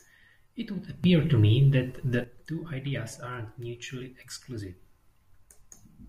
It would appear to me that the two ideas aren't mutually exclusive.